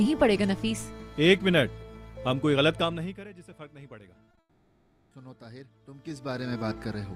नहीं पड़ेगा नफीस एक मिनट हम कोई गलत काम नहीं करे जिससे फर्क नहीं पड़ेगा सुनो ताहिर तुम किस बारे में बात कर रहे हो